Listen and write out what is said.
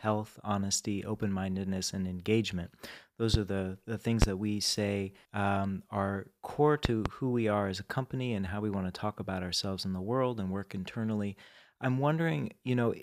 health, honesty, open mindedness, and engagement. Those are the, the things that we say um, are core to who we are as a company and how we want to talk about ourselves in the world and work internally. I'm wondering, you know,